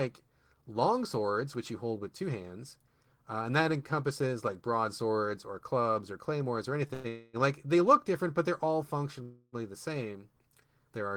like long swords, which you hold with two hands, uh, and that encompasses like broadswords or clubs or claymores or anything. Like they look different, but they're all functionally the same. There are